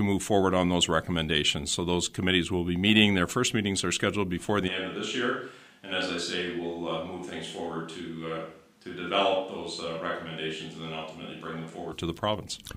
move forward on those recommendations. So those committees will be meeting. Their first meetings are scheduled before the end of this year, and as I say, we'll uh, move things forward to. Uh, to develop those uh, recommendations and then ultimately bring them forward to the province.